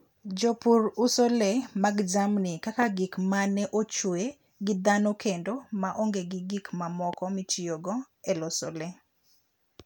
Jopur uso le mag jamni kaka gik ma ne ochwe gi dhano kendo ma onge gi gik mamoko mitiyogo e loso le.